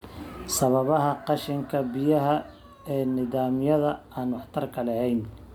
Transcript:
Sababaha qashinka biyaha ee nidaamyada aan waxtarka lahayn.